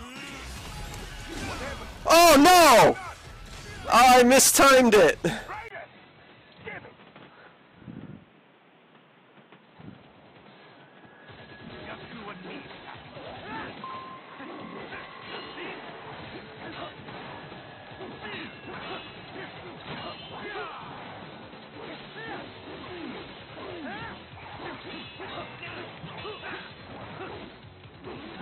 Oh, no! I mistimed it!